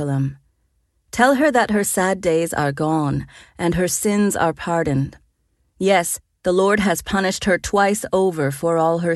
Tell her that her sad days are gone and her sins are pardoned. Yes, the Lord has punished her twice over for all her